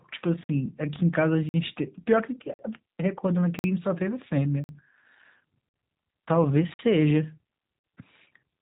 tipo assim, aqui em casa a gente tem. Pior que que- recordando aqui, a gente só teve fêmea. Talvez seja.